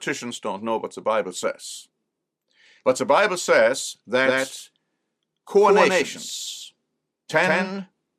politicians don't know what the Bible says. But the Bible says that core nations, 10